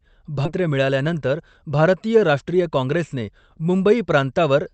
स्वातंत्र्य मिळाल्यानंतर, भारतीय राष्ट्रीय काँग्रेसने मुंबई प्रांतावर